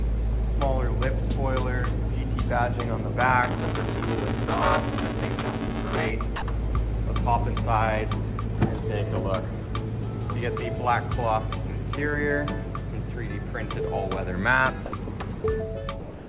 smaller lip spoiler, GT badging on the back with the dual exhaust. This thing sounds great. Let's hop inside and take a look. So you get the black cloth interior, some 3D printed all-weather mats.